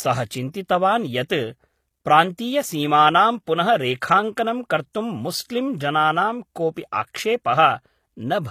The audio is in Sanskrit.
सः चिन्तितवान् यत् प्रान्तीयसीमानां पुनः रेखाङ्कनं कर्तुं मुस्लिम् जनानां कोपि आक्षेपः न